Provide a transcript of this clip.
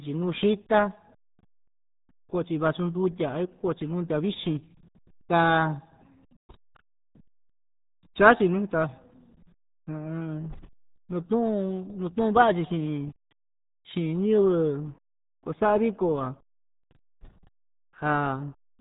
nuu xita ko'o‑chi i vasu ndutya a iku ko'o‑chi nuu ndyavichin ta chaa‑chi nuu ta nutu'un nutu'un va'a‑chi chi'in chi'in ñɨvɨ kuasa'a viko van